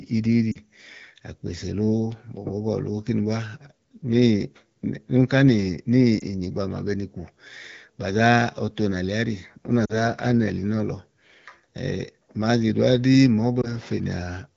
íɖi íɖì. àkpè sè lóó, bɔ̀bɔ̀bɔ lóó kìnì búáníì úni ká nìnyìɖa búá màa be nì kù bà zá oto ùnà lià áɖì. ú ná zá ánɛ̀ linɔ̀lɔ màa zì ɖòà áɖí ɖí màa ówó fènìà